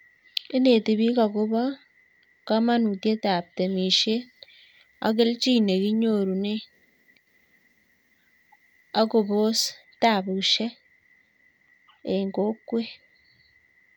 Ineti biik akobo komonutietab temisiet ak kelchin nekinyorunen, akobos tabusiek en kokwet